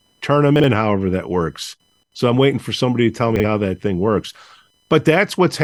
turn them in. However that works. So I'm waiting for somebody to tell me how that thing works. But that's what's